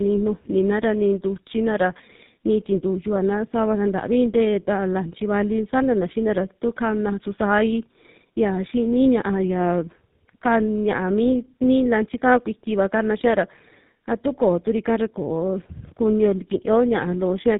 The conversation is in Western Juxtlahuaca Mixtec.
ni nujunina ra nii ntuchina ra, ni tintuyu vana, savana ntavi ntee ta lanchi vali sanana xina ra tu kana su sai yia xii mi ña'a yaa kan ña'a mii lanchika kuitiva kana xia ra, a tu kooturi'ka ra koo kunio tikiyo ña'a loo xia